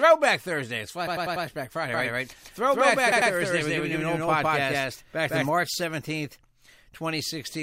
throwback Thursday. It's flashback Friday, right? Throwback Thursday. We're giving you an old podcast back to March 17th, 2016.